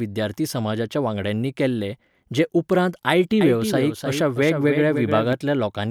विद्यार्थी समाजाच्या वांगड्यांनी केल्ले, जे उपरांत आयटी वेवसायीक अशा वेगवेगळ्या विभागांतल्या लोकांनी